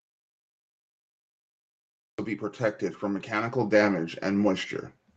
be protected from mechanical damage and moisture.